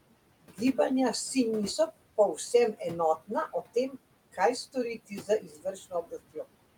Gibanja si niso povsem enotna o tem, kaj storiti z izvršno oblastjo.